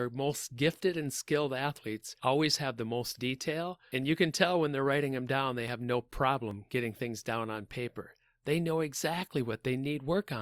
most gifted and skilled athletes always have the most detail, and you can tell when they're writing them down, they have no problem getting things down on paper. They know exactly what they need work